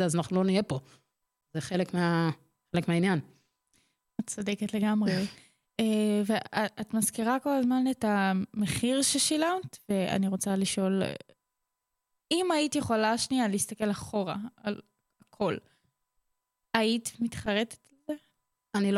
אז אנחנו לא נהיה פה. זה חלק, מה, חלק מהעניין. את צודקת לגמרי. אה, ואת מזכירה כל הזמן את המחיר ששילמת, ואני רוצה לשאול, אם היית יכולה שנייה להסתכל אחורה על הכל, היית מתחרטת אני לא